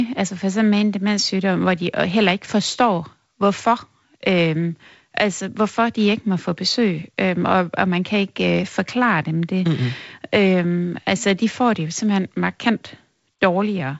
altså for eksempel med en demenssygdom, hvor de heller ikke forstår, hvorfor. Øhm, altså hvorfor de ikke må få besøg, øhm, og, og man kan ikke øh, forklare dem det. Mm-hmm. Øhm, altså de får det jo simpelthen markant dårligere.